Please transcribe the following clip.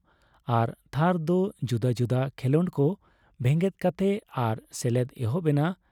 ᱟᱨ ᱛᱷᱟᱨ ᱫᱚ ᱡᱩᱫᱟᱹᱼᱡᱩᱫᱟᱹ ᱠᱷᱮᱞᱚᱸᱰ ᱠᱚ ᱵᱷᱮᱜᱮᱫ ᱠᱟᱛᱮ ᱟᱨ ᱥᱮᱞᱮᱫ ᱮᱦᱚᱵ ᱮᱱᱟ